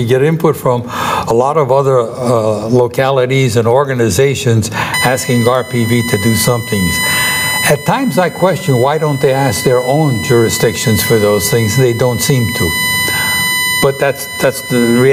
get input from a lot of other uh, localities and organizations asking RPV to do some things. At times I question why don't they ask their own jurisdictions for those things? They don't seem to. But that's, that's the